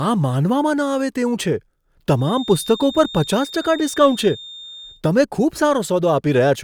આ માનવામાં ન આવે તેવું છે! તમામ પુસ્તકો પર પચાસ ટકા ડિસ્કાઉન્ટ છે. તમે ખૂબ સારો સોદો આપી રહ્યા છો.